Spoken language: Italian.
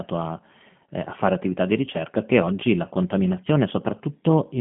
a, eh, a fare attività di ricerca, che oggi la contaminazione, soprattutto in